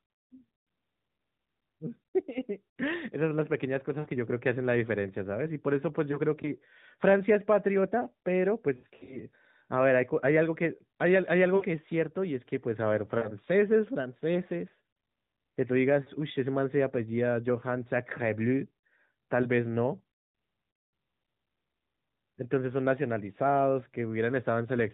Esas son las pequeñas cosas que yo creo que hacen la diferencia, ¿sabes? Y por eso, pues yo creo que Francia es patriota, pero pues es que, a ver, hay, co- hay algo que, hay, al- hay algo que es cierto y es que, pues, a ver, franceses, franceses, que tú digas, uy, ese man se apellida Johan Sacrebleu, tal vez no. Entonces son nacionalizados, que hubieran estado en